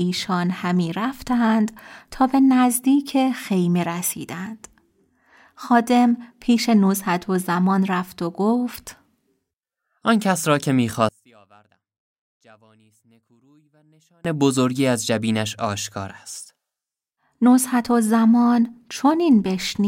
ایشان همی رفتند تا به نزدیک خیمه رسیدند. خادم پیش نزهت و زمان رفت و گفت آن کس را که میخواستی آوردم. جوانیست نکوروی و نشان بزرگی از جبینش آشکار است. نزهت و زمان چون این بشنید